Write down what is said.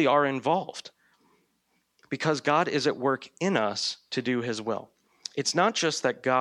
are involved because God is at work in us to do his will. It's not just that